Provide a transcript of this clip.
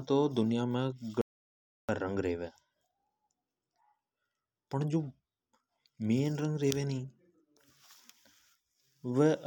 तो दुनिया मे रंग रेवे। फण जो मेन रंग रेवे नि